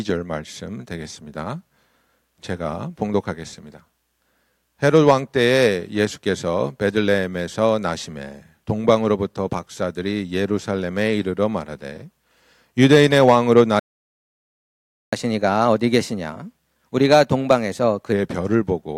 말씀 되겠습니다. 제가 봉독하겠습니다. 헤롯 왕 때에 예수께서 베들레헴에서 나심에 동방으로부터 박사들이 예루살렘에 이르러 말하되 유대인의 왕으로 나시니가 어디 계시냐 우리가 동방에서 그의 별을 보고